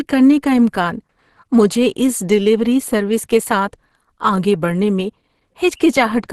کا امکان مجھے اس ڈیلیوری سروس کے ساتھ آگے بڑھنے میں ہچکچاہٹ